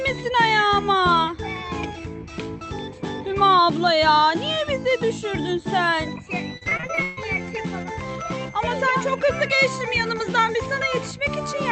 misin ayağıma? Hüma abla ya niye bizi düşürdün sen? Ama sen çok hızlı geçtin yanımızdan. Biz sana yetişmek için